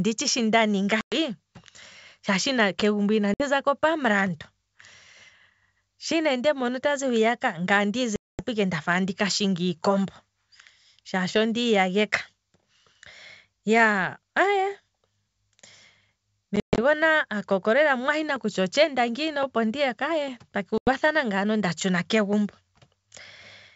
onditshi shi ndaninga hwii, shaashi kegumbo inandi zako pamulandu, shi ndemu mono tazi hwiya ka, ngaye ondi zithapo ike ndafa tandi kashinga iikombo, shaashi ondii yageka, iyaaa, aye meme gona aka hokololela mumwayina kutya otsheenda ngiini opo ndi yeko, aye twa kuuvathana ngaano. nda tshuna kegumbo.